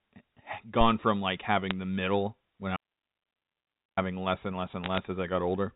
gone from like having the middle when I having less and less and less as I got older.